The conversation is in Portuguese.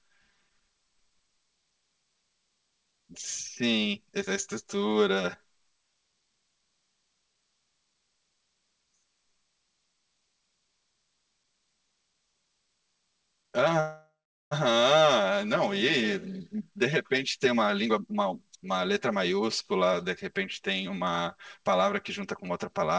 Sim, essa estrutura. Aham, não, e de repente tem uma língua, uma, uma letra maiúscula, de repente tem uma palavra que junta com outra